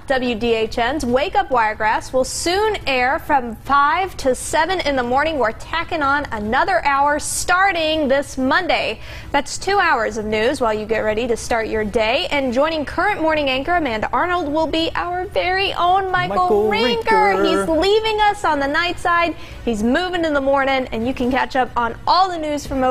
WDHN's Wake Up Wiregrass will soon air from 5 to 7 in the morning. We're tacking on another hour starting this Monday. That's two hours of news while you get ready to start your day. And joining current morning anchor Amanda Arnold will be our very own Michael, Michael Rinker. Rinker. He's joining us on the night side. He's moving in the morning, and you can catch up on all the news from